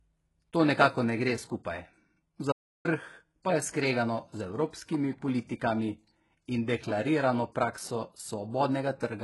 To nekako ne gre skupaj, za povrh pa je skregano z evropskimi politikami in deklarirano prakso svobodnega trga